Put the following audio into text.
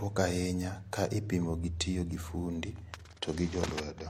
ahinya ka ipimo gi tiyo gi fundi to gi jolwedo.